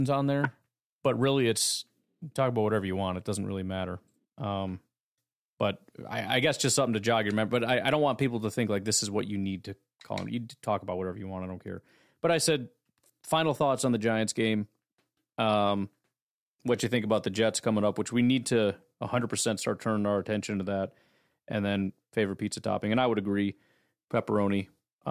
on there, but really it's talk about whatever you want. It doesn't really matter. Um, but I, I, guess just something to jog your memory. But I, I, don't want people to think like this is what you need to call them. You talk about whatever you want. I don't care. But I said final thoughts on the Giants game. Um, what you think about the Jets coming up, which we need to 100% start turning our attention to that. And then favorite pizza topping. And I would agree, pepperoni. A